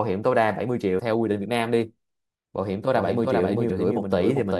hiểm tối đa 70 triệu theo quy định Việt Nam đi bảo hiểm tối đa 70 triệu thì như gửi một tỷ thì mình